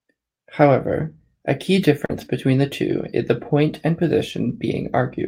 However, a key difference between the two is the point and position being argued.